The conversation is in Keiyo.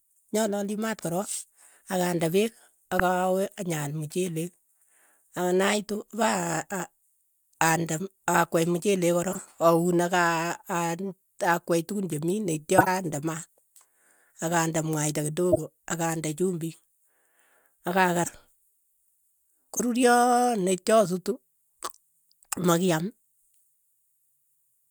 Nyalali maat korook, ak ande peek, akawe nyaal mchelek, anaitu paa- a- ande akwei mchelek korok, auun aka aa- akwei tukun chemii netya aande maat, akande mwaita kidogo, akande chumbik, aka akeer, koruryoo, netya sutu, ko makiaam,